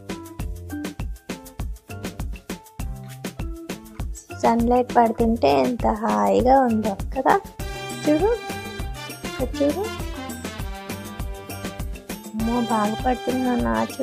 sunlight పడుతుంటే ఎంత హాయిగా ఉందో కదా చూడు చూడు అమ్మో బాగా పడుతుందో నా